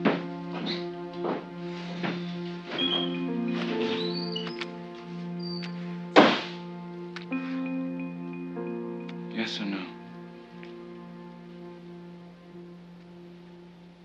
Yes or no?